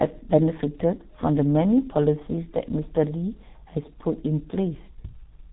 have benefited from the many policies that Mister lee has put in place